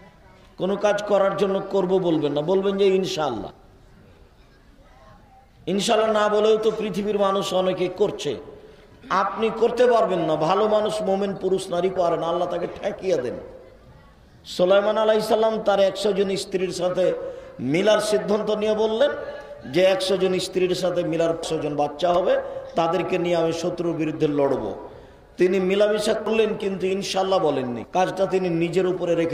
কোনো কাজ করার জন্য করব বলবেন না বলবেন যে ইনশাআল্লাহ ইনশাল্লাহ না বলেও তো পৃথিবীর মানুষ অনেকে করছে আপনি করতে পারবেন না ভালো মানুষ মোমেন পুরুষ নারী পারেন আল্লাহ তাকে ঠেকিয়ে দেন সোলাইমান আলাইসাল্লাম তার একশো জন স্ত্রীর সাথে মিলার সিদ্ধান্ত নিয়ে বললেন যে একশো জন স্ত্রীর সাথে মিলার একশো জন বাচ্চা হবে তাদেরকে নিয়ে আমি শত্রুর বিরুদ্ধে লড়ব তিনি মিলামিশা করলেন কিন্তু ইনশাল্লাহ বলেননি কাজটা তিনি নিজের উপরে